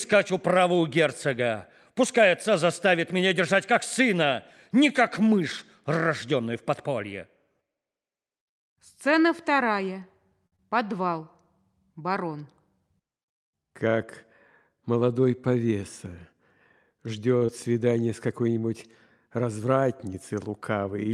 искать управу у герцога. Пускай отца заставит меня держать как сына, не как мышь, рожденную в подполье. Сцена вторая. Подвал. Барон. Как молодой повеса, ждет свидания с какой-нибудь развратницей лукавой или